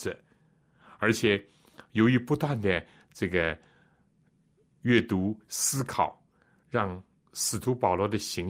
则，而且由于不断的这个。阅读、思考，让使徒保罗的形